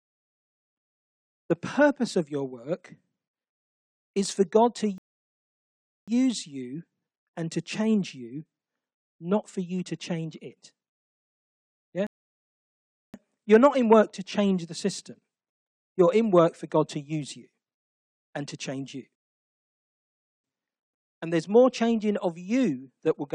the purpose of your work is for God to use you and to change you, not for you to change it. Yeah? You're not in work to change the system. You're in work for God to use you and to change you. And there's more changing of you that will